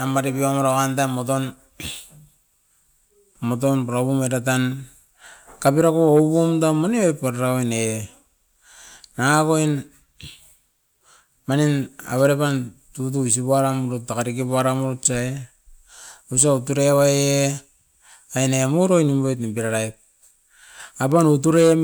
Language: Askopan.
mate kua mero wan taim moton, moton purapum era tan kabiraku ouon tan mane paraun ne. Avain manin avere pan tutui tsubu airan nu taka rake puaram u tse, oisop kurearaie ainem uroi nimroit nim peraraiet. Apaun o turem